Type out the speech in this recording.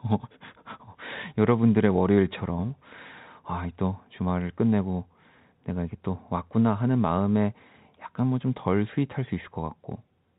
어, 여러분들의 월요일처럼 아, 또 주말을 끝내고 내가 이게 또 왔구나 하는 마음에 약간 뭐 좀 덜 스윗할 수 있을 것 같고